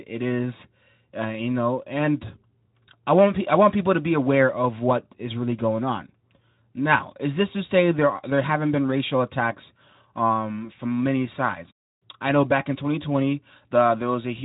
it is, uh, you know, and I want pe- I want people to be aware of what is really going on. Now, is this to say there there haven't been racial attacks um, from many sides? I know back in 2020, the, there was a